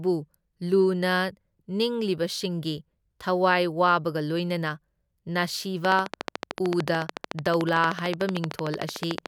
ꯂꯨꯅ ꯅꯤꯡꯂꯤꯕꯁꯤꯡꯒꯤ ꯊꯋꯥꯏ ꯋꯥꯕꯒ ꯂꯣꯏꯅꯅ ꯅꯁꯤꯕ ꯎꯗ ꯗꯧꯂꯥ ꯍꯥꯏꯕ ꯃꯤꯡꯊꯣꯜ ꯑꯁꯤ